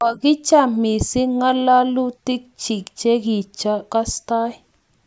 kokicham mising' ng'alalutikchich che kikastoi